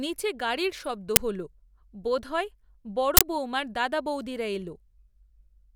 নিচে গাড়ির শব্দ হলো, বোধ হয় বড় বৌমার দাদা, বৌদিরা এলো